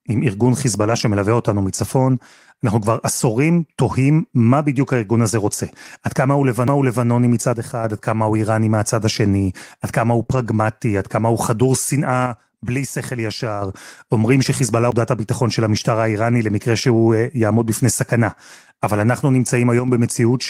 עם ארגון חיזבאללה שמלווה אותנו מצפון, אנחנו כבר עשורים תוהים מה בדיוק הארגון הזה רוצה. עד כמה הוא לבנוני מצד אחד, עד כמה הוא איראני מהצד השני, עד כמה הוא פרגמטי, עד כמה הוא חדור שנאה בלי שכל ישר. אומרים שחיזבאללה הוא תעודת הביטחון של המשטר האיראני למקרה שהוא אה, יעמוד בפני סכנה. אבל אנחנו נמצאים היום במציאות